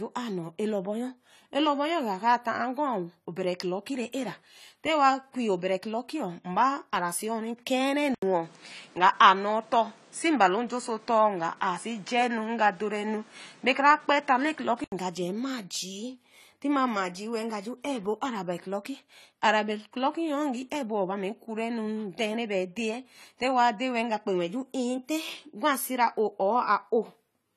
chuū aa n ee ɛ̄labo, oh ɛlabo-yo kaka toa nkwa obere clocki ri-ɛra ta ri kwii obere clocki ba aah so oh reki keanu saa mbalo gii oso otor nga ɛh sii janu we ka dorenu, ɛbe-kara gbe tale clocki aga mme jii nema mma jii nga ju ebo clocki araba clocki yo ri-ke ɛbo ba me kuri nu nde yor ri-deel ri ka dee wel and kpe ne chu intitea gwa sira-a-oh or a-oh